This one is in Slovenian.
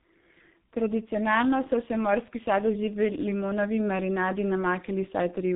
Tradicionalno so se morski sadeži v limonovi marinadi namakali vsaj tri